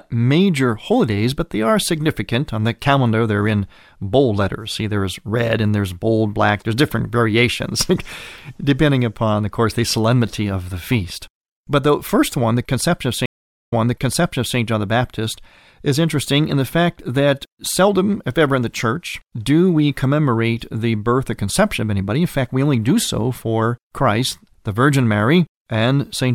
major holidays, but they are significant. On the calendar, they're in bold letters. See, there's red and there's bold, black. There's different variations, depending upon, of course, the solemnity of the feast. But the first one, the conception of St. John the Baptist, is interesting in the fact that seldom, if ever, in the church do we commemorate the birth or conception of anybody. In fact, we only do so for Christ, the Virgin Mary, and St.